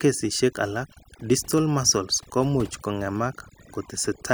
kesisiek alak, distal muscles ko much kong'emak ko tesetai